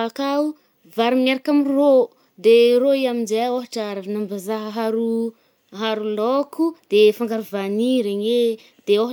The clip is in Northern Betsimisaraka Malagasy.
akao, vary miaraka amy rô. De rô i aminjeo ôhatra ron’ambazaha aharo oh, aharo lôko, de fanagaro vanille regny eh, de ôhatra